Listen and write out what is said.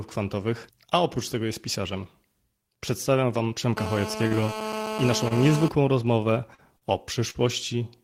kwantowych, a oprócz tego jest pisarzem. Przedstawiam Wam Przemka Chojeckiego i naszą niezwykłą rozmowę o przyszłości,